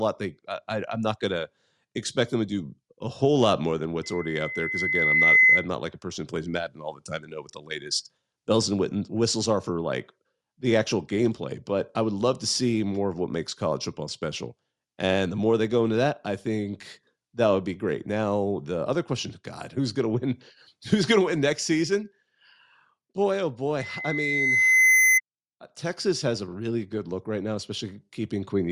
lot they. I, am not gonna expect them to do a whole lot more than what's already out there because again, I'm not. I'm not like a person who plays Madden all the time to know what the latest bells and whistles are for like the actual gameplay. But I would love to see more of what makes college football special. And the more they go into that, I think that would be great. Now, the other question, God, who's going to win? Who's going to win next season? Boy, oh boy. I mean, uh, Texas has a really good look right now, especially keeping Quinn